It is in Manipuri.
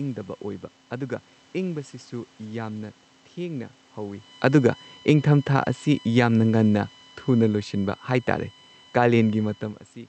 ꯏꯪꯗꯕ ꯑꯣꯏꯕ ꯑꯗꯨꯒ ꯏꯪꯕꯁꯤꯁꯨ ꯌꯥꯝꯅ ꯊꯦꯡꯅ ꯍꯧꯋꯤ ꯑꯗꯨꯒ ꯏꯪꯊꯝꯊꯥ ꯑꯁꯤ ꯌꯥꯝꯅ ꯉꯟꯅ ꯊꯨꯅ ꯂꯣꯏꯁꯟꯕ ꯍꯥꯏ ꯇꯥꯔꯦ꯫ ꯀꯥꯂꯦꯟꯒꯤ ꯃꯇꯝ ꯑꯁꯤ